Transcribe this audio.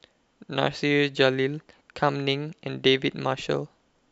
Nasir Jalil Kam Ning and David Marshall